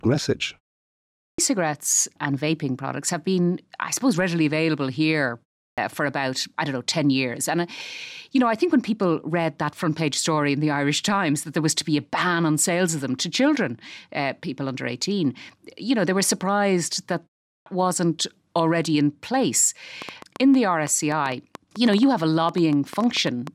message. cigarettes and vaping products have been, I suppose, readily available here uh, for about I don't know ten years. And uh, you know, I think when people read that front page story in the Irish Times that there was to be a ban on sales of them to children, uh, people under eighteen, you know, they were surprised that that wasn't already in place in the RSCI. You know, you have a lobbying function